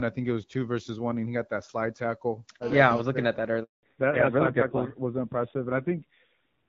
I think it was two versus one, and he got that slide tackle. I, yeah, I, I was looking that, at that earlier. That, yeah, that really slide tackle was, was impressive, and I think